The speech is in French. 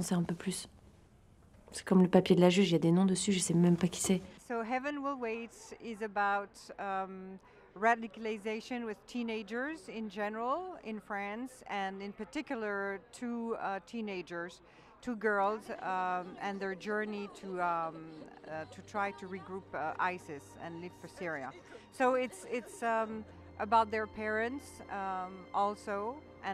un peu plus C'est comme le papier de la juge, il y a des noms dessus, je sais même pas qui c'est. So Heaven Will Wait is about um, radicalization with teenagers in general in France and in particular two uh, teenagers, two girls um, and their journey to um, uh, to try to regroup uh, ISIS and leave for Syria. So it's it's um, about their parents um, also and